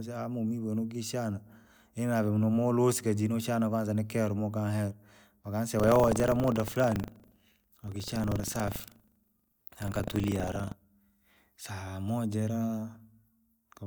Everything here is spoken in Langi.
haya maumivu weno ukishana, inonaa movolusika jii moshana kwanza ni keroa maa ukanihera. Utanisea wewe hajera muda flani, na utishana urisati, naukaturia hara, saamoja iraa,